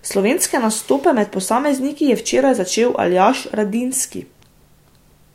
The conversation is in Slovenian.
Slovenske nastope med posamezniki je včeraj začel Aljaž Radinski.